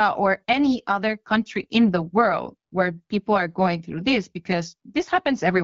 or any other country in the world where people are going through this because this happens